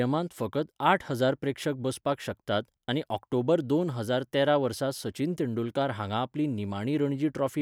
फकत आठ हजार प्रेक्षक बसपाक शकतात आनी ऑक्टोबर दोन हजार तेरा वर्सा सचिन तेंडुलकार हांगा आपली निमाणी रणजी ट्रॉफी